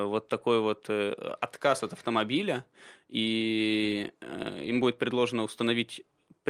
вот такой вот э, отказ от автомобиля, и э, им будет предложено установить